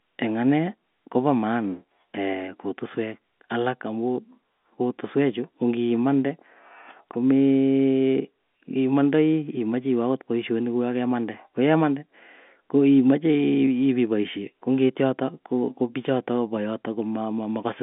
Eng anee kopamaana kutuswek alak amuu, kutuswe chuu kongimande komii, imandai imache iwee akot poisyonik kuyoo kemanda koyemande ko imache iipipoisye kongiit yoto ko kopichoto kopayoto koma makase